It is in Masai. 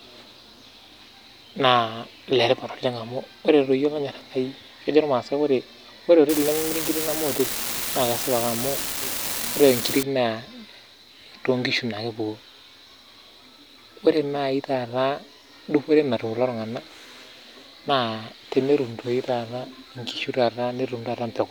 naa iletipat oleng amu ore toi oleng amu ore olonyor Enkai kejo ilamaasai ore oteli nemeetii ingiri neme oteli naa kesipa ake amu ore nkiri naa toonkishu naa ake epuonu Ore naai taata dupore natum kulo tung'anak naa tenetum inkishu taata Netumi